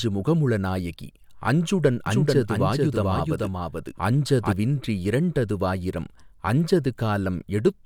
முகமுள நாயகி அஞ்சுடன் அஞ்சது வாயுத மாவது அஞசது வின்றி இரண்டது வாயிரம் அஞ்சது காலம்